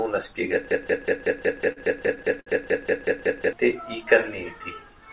una spiegazione i canneti.